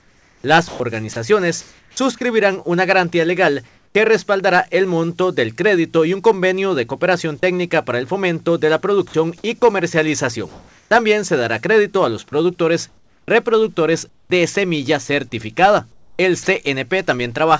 Las organizaciones suscribirán una garantía legal que respaldará el monto del crédito y un convenio de cooperación técnica para el fomento de la producción y comercialización. También se dará crédito a los productores reproductores de semilla certificada. El CNP también trabaja